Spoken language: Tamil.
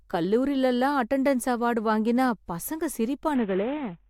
கல்லூரிலலாம் அட்டெண்டன்ஸ் அவார்ட் வாங்கினா பசங்க சிரிப்பானுகளே!